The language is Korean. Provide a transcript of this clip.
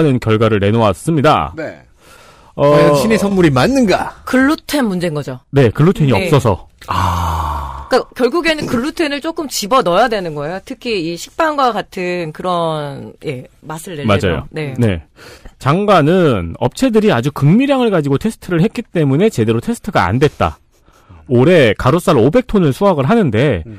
결과를 내놓았습니다. 네. 어... 과연 신의 선물이 맞는가? 글루텐 문제인 거죠. 네, 글루텐이 네. 없어서. 아. 그러니까 결국에는 글루텐을 조금 집어 넣어야 되는 거예요. 특히 이 식빵과 같은 그런 예, 맛을 내려면. 맞아요. 네. 네. 장관은 업체들이 아주 극미량을 가지고 테스트를 했기 때문에 제대로 테스트가 안 됐다. 올해 가로쌀 500톤을 수확을 하는데 음.